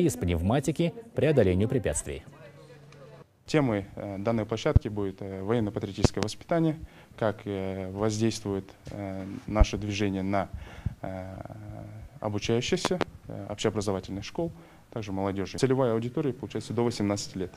из пневматики, преодолению препятствий. Темой э, данной площадки будет э, военно-патриотическое воспитание, как э, воздействует наше движение на обучающихся общеобразовательных школ, также молодежи. Целевая аудитория получается до 18 лет.